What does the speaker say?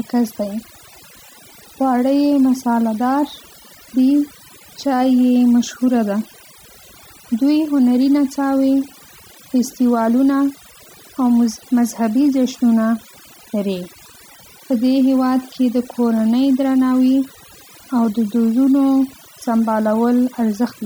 مرکز دی. خواړه یې مساله‌دار دي، چای‌یې مشهوره ده. دوی هنري نڅاوې، فستیوالونه، او مذهبي جشنونه لري. په دې هېواد کې د کورنۍ درناوي او د دودونو سمبالول ارزښت